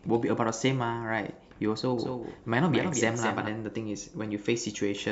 will be about the same mah right you also will might not be exam lah but then the thing is when you face situation